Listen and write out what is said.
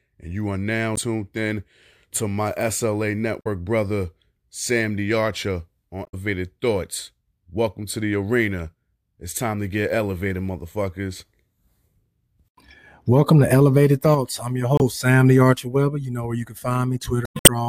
And you are now tuned in to my SLA network brother, Sam the Archer, on Elevated Thoughts. Welcome to the arena. It's time to get elevated, motherfuckers. Welcome to Elevated Thoughts. I'm your host, Sam the Archer Weber. You know where you can find me Twitter